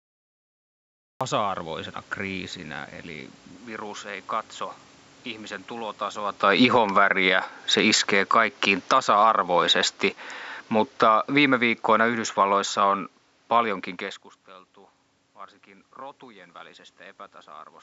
tasa-arvoisena kriisinä, eli virus ei katso ihmisen tulotasoa tai ihonväriä, se iskee kaikkiin tasa-arvoisesti, mutta viime viikkoina Yhdysvalloissa on paljonkin keskusteltu varsinkin rotujen välisestä epätasa-arvosta